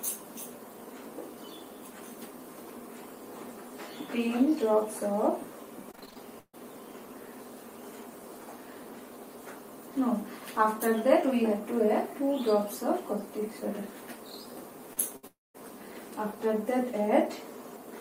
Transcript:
fine drops of no after that we have to add 2 drops of caustic soda after that add